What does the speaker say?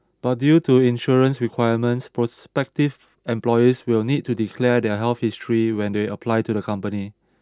but due to insurance requirements prospective employees will need to declare their health history when they apply to the company